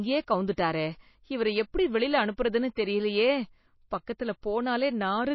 இங்கயே கவுந்துட்டாரே, இவரை எப்படி வெளில அனுப்புறதுன்னு தெரியலயே, பக்கத்துல போனாலே நாறுது.